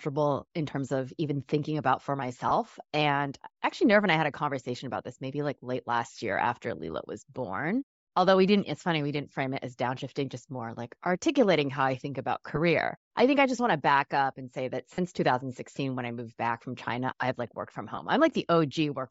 uncomfortable in terms of even thinking about for myself and actually Nirav and i had a conversation about this maybe like late last year after lila was born Although we didn't, it's funny, we didn't frame it as downshifting, just more like articulating how I think about career. I think I just want to back up and say that since 2016, when I moved back from China, I've like worked from home. I'm like the OG work